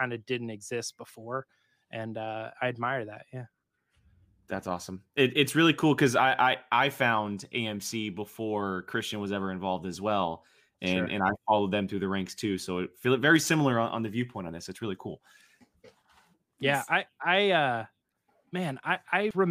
kind of didn't exist before. And uh, I admire that. Yeah. That's awesome. It, it's really cool because I, I, I found AMC before Christian was ever involved as well, and sure. and I followed them through the ranks too. So it feel very similar on, on the viewpoint on this. It's really cool. Yeah, I I uh, man, I, I